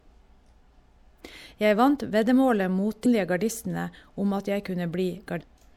Jeg vant veddemålet mot mannlige gardistene om at jeg kunne bli